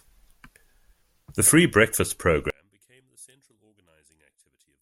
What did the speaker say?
The Free Breakfast Program became the central organizing activity of